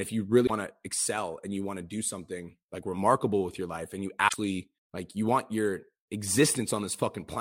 if you really want to excel and you want to do something like remarkable with your life and you actually like you want your existence on this fucking